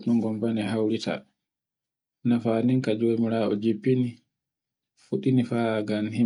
goɗɗum gombene hawrita. na faninka jomirawo jiffini fuɗɗini fa ngam